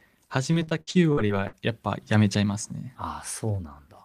始めた9割はやっぱやめちゃいますね。ああ、そうなんだ。